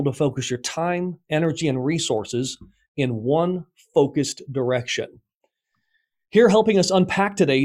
to focus your time, energy, and resources in one focused direction. Here, helping us unpack today's